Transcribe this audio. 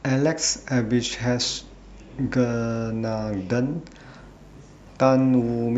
Alex Abisheganaden Tan Wu